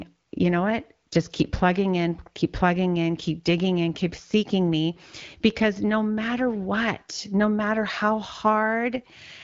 you know what? Just keep plugging in, keep plugging in, keep digging in, keep seeking me. Because no matter what, no matter how hard,